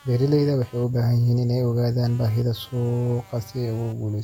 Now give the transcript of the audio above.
Beeralayda waxay u baahan yihiin inay ogaadaan baahida suuqa si ay u